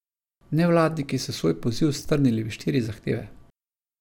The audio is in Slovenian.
Nevladniki so svoj poziv strnili v štiri zahteve.